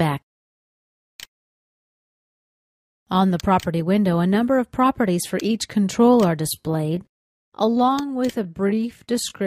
back. On the property window, a number of properties for each control are displayed, along with a brief